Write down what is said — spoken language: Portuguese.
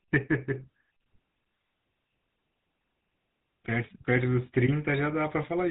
Perto, perto dos 30 já dá pra falar